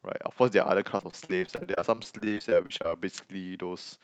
right of course there are other class of slaves there are some slaves that are which are basically those